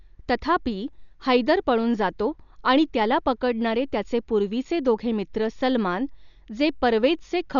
तथापि, हैदर पळून जातो आणि त्याला पकडणारे त्याचे पूर्वीचे दोघे मित्र सलमान, जे परवेजचे